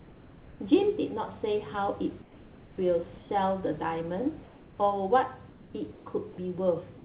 Gem did not say how it will sell the diamond or what it could be